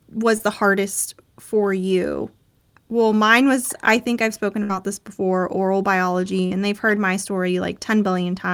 was the hardest for you? Well, mine was, I think I've spoken about this before, oral biology, and they've heard my story like 10 billion